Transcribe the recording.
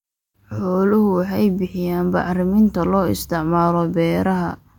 Xooluhu waxay bixiyaan bacriminta loo isticmaalo beeraha.